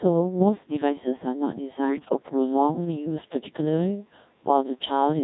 so most devices are not designed for prolonged use particularly while the child is